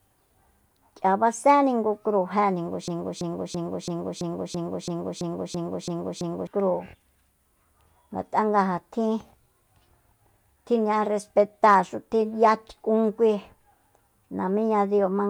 k'ia basénni ngu kru je ninguxinde crúu ngat'a nga ja tjin- tjiña'a respetáa xu tjiyatkun kui namíñadiu jmanga